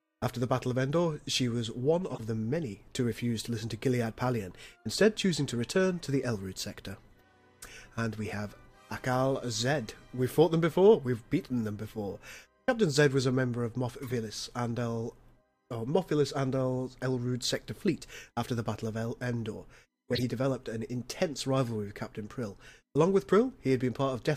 After the Battle of Endor, she was one of the many to refuse to listen to Gilad Pellaeon, instead choosing to return to the Elrood sector. And we have Akal Zed. We've fought them before, we've beaten them before. Captain Zed was a member of Moff Vilis and El, oh, Moff Villis and Elrood sector fleet after the Battle of El Endor where he developed an intense rivalry with Captain Prill. Along with Prill, he had been part of Death